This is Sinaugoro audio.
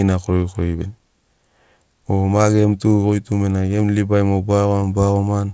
korikori bene o ma gemu tu goi tu bena gemu libai mogo bo iagoni bo iagomani